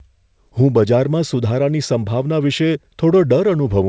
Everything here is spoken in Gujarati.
હું બજારમાં સુધારાની સંભાવના વિશે થોડો ડર અનુભવું